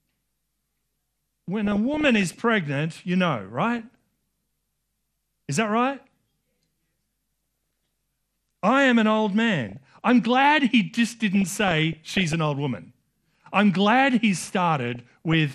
when a woman is pregnant, you know, right? Is that right? I am an old man. I'm glad he just didn't say she's an old woman. I'm glad he started with